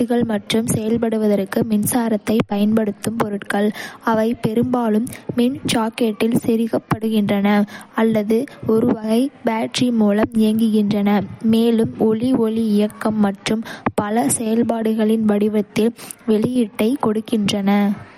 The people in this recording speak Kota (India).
மற்றும் செயல்படுவதற்கு மின்சாரத்தைப் பயன்படுத்தும் பொருட்கள். அவை பெரும்பாலும் மின் சாக்கெட்டில் செருகப்படுகின்றன அல்லது ஒரு வகை பேட்டரி மூலம் இயங்குகின்றன, மேலும் ஒளி, ஒலி, இயக்கம் மற்றும் பல செயல்பாடுகளின் வடிவத்தில் வெளியீட்டைக் கொடுக்கின்றன.